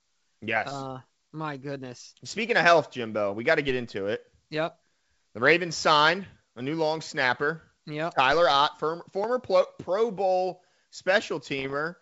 Yes. Uh, my goodness. Speaking of health, Jimbo, we got to get into it. Yep. The Ravens signed a new long snapper. Yep. Tyler Ott, firm, former pro, pro Bowl special teamer